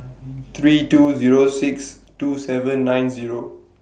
three two Zero six two seven nine Zero